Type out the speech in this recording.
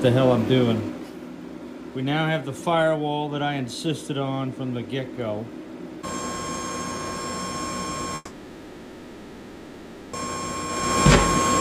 the hell I'm doing. We now have the firewall that I insisted on from the get-go.